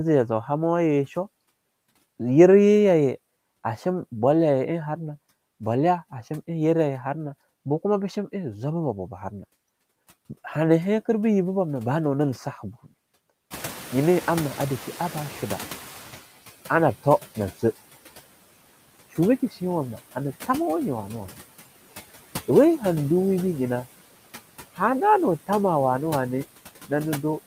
ze ya zau hamawa ye sho, yiryayah ye a shim bwalyaye ein har na bwalya a shim ein yirah yaye har nah, bu kuma ba shim ein zwaba babu bahar nah, hanah himkir be yibah bam nah ba nunin saha'a bu nye nyine amna adakeh aba shudah anab toh nab swa shumaki sheinwamna hana tamawa nye wane-wane. We hanah du webe nyina ha na nu tama wane-wane nane do